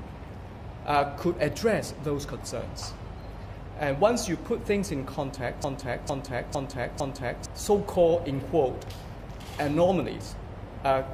uh, could address those concerns. And once you put things in context, so called, in quote, anomalies uh,